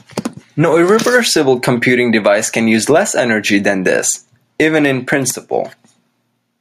No irreversible computing device can use less energy than this, even in principle.